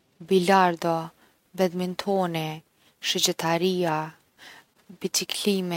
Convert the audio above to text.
bilardo, bedmintoni, shigjetaria, biçiklimi,